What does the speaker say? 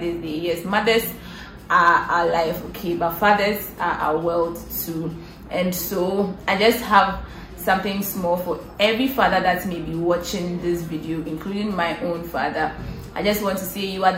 Mother's Day. Yes, mothers are our life, okay, but fathers are our world too. And so I just have something small for every father that may be watching this video, including my own father. I just want to say you are